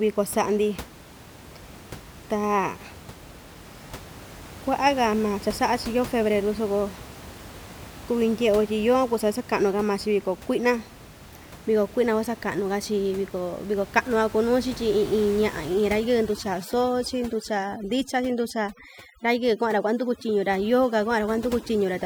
viko sa'a‑ndi, ta kua'a‑ka ma cha‑sa'a‑chi yoo febreru soko kuvi ndye'e‑yo tyi yoo van kuu chasaka'nu‑ka maa‑chi viko kui'na viko kui'na kuasaka'nuka‑chi viko viko ka'nu‑ka kuu nuu‑chi tyi iin iin ña'a iin iin ra‑yɨɨ ndu‑chaa soo‑chi ndu‑chaa ndichan‑chi nducha ra‑yɨɨ kua'an‑ra kuandukutyiñu‑ra yoo‑ka kua'an‑ra kuandukutyiñu‑ra ta